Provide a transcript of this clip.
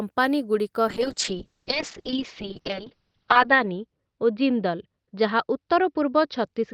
କମ୍ପାନୀଗୁଡ଼ିକ ହେଉଛି ଏସ୍‌.ଇ.ସି.ଏଲ୍‌., ଆଦାନୀ ଓ ଜିନ୍ଦଲ ଯାହା ଉତ୍ତର ପୂର୍ବ ଛତିଶଗଡ଼ରେ